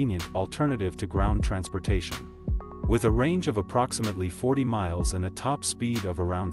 alternative to ground transportation. With a range of approximately 40 miles and a top speed of around